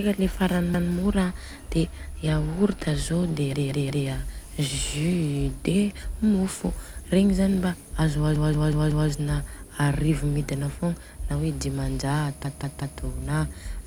ndreka le farany mora de yaourt zô an, jus i, de mofo regny zany mba azoazona arivo midina fogna, na hoe dimanjato na